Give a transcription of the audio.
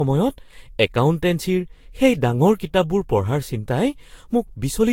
সময়ত একাউণ্টেঞ্চিৰ সেই ডাঙৰ কিতাপবোৰ পঢ়াৰ চিন্তাই মোক বিচলিত